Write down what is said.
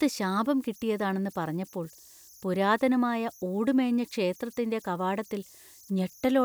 ശാപം കിട്ടിയതാണെന്ന് പറഞ്ഞപ്പോൾ പുരാതനമായ ഓടുമേഞ്ഞ ക്ഷേത്രത്തിന്‍റെ കവാടത്തിൽ ഞെട്ടലോടെ